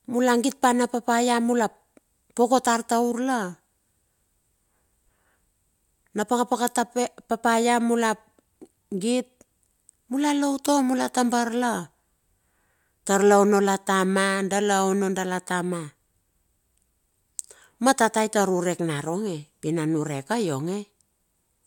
Mula git pa na papaya mula poko tar taur la, napaka paka tope papaya mula git, mula lo utua mula tambar la. Tar la ono la tama, dala ono dala tama, ma tata i tar urek na ronge, pi na niurek ka ionge.